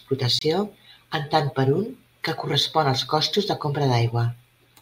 d'explotació, en tant per un, que correspon als costos de compra d'aigua.